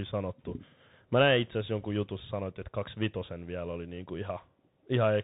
sanottu. Mä näin itse asiassa jonkun jutun, sanoit, että kaksi vitosen vielä oli niin kuin ihan, ihan